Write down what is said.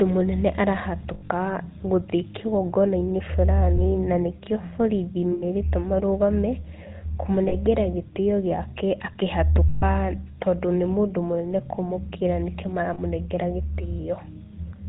mũnene arahetũka gũthiĩ kĩgongona-inĩ fulani na nĩkĩo borithi merĩtwo marũgame kũmũnengera gĩtĩo gĩake akĩhetũka, tondũ nĩ mũndũ mũnene kũmũkĩra nĩkĩo maramũnengera gĩtĩo.